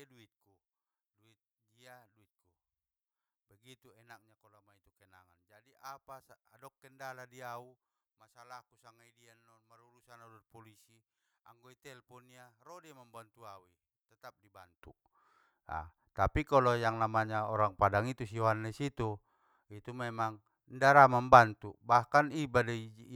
duitku, duit nia duitku, begitu enaknya kalo ama itu kenangan, jadi apa sa- adong kendala di au masalahku sanga idia non marurusan au dot polisi, anggo itelpon ia rodia mambantu au. tetap di bantu. Tapi kalo yang namanya orang padang itu si yohannes itu, itu memang inda ra mambantu, bahkan iba do